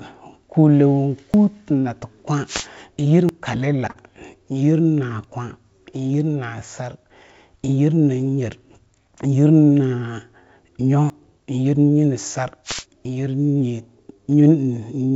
kulewo kuti nati kwa yir kaliwa yir a kwa yir na sar yir nanyer yir naaa nyo yir nyinesar yir nyiiiteen